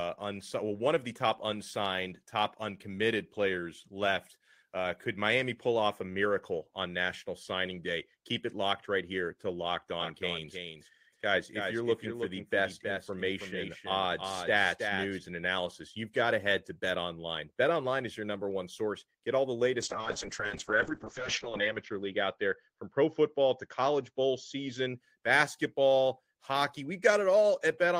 uns- well, one of the top unsigned, top uncommitted players left. Uh, could Miami pull off a miracle on National Signing Day? Keep it locked right here to Locked On Canes guys, if you're looking for the best information, odds, stats, news, and analysis, you've got to head to Bet Online. Bet Online is your number one source. Get all the latest odds and trends for every professional and amateur league out there, from pro football to college bowl season, basketball, hockey. We've got it all at Bet